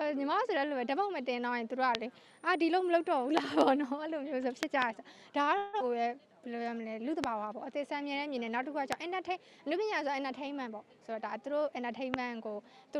ညီမဆိုလည်းလိုပဲဓမ္မမတင်တော့ရင်တို့ကလေအာဒီလုံးမလှုပ်တော့ဘူးလားပေါ့နော်အဲ့လိုမျိုးဆိုဖြစ်ကြရတာဒါကကိုရဲ့ဘယ်လိုရမလဲလူတဘာဝပေါ့အသေးစံမြဲတဲ့မြင်နေနောက်တစ်ခုကကြောင့် entertain လူပညာဆို entertainment ပေါ့ဆိုတော့ဒါသူတို့ entertainment ကိုသူ